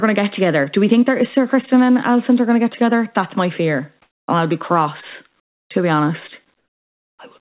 going to get together. Do we think there is Sir Criston and Alicent are going to get together? That's my fear. And I'll be cross, to be honest. I will